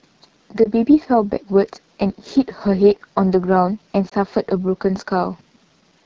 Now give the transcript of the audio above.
the baby fell backwards and hit her head on the ground and suffered a broken skull